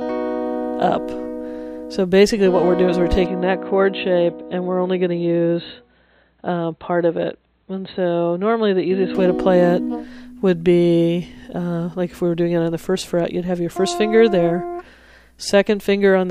up. So basically, what we're doing is we're taking that chord shape and we're only going to use uh, part of it. And so normally the easiest way to play it would be, uh, like if we were doing it on the first fret, you'd have your first finger there, second finger on